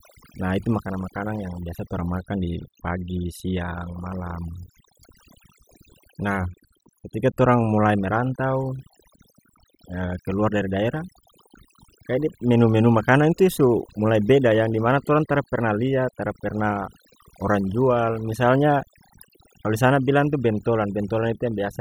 Nah itu makanang makanang yang biasa torang makang di pagi siang malam nah ketika torang mulai merantau keluar dari daerah kaya dia pe menu menu makanang itu so mulai beda yang dimana tong tara pernah lia tara pernah orang jual misalnya kalu disana bilang itu bentolan bentolan itu yang biasa